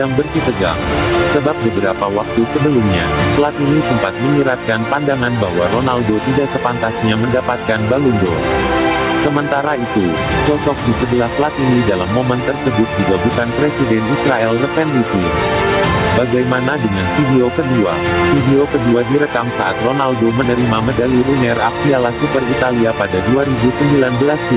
bersih tegang. Sebab beberapa waktu sebelumnya, Platini sempat menyiratkan pandangan bahwa Ronaldo tidak sepantasnya mendapatkan Ballon d'Or. Sementara itu, sosok di sebelah Platini dalam momen tersebut juga bukan Presiden Israel Reuven Rivlin. Bagaimana dengan video kedua? Video kedua direkam saat Ronaldo menerima medali runner up Piala Super Italia pada 2019 silam.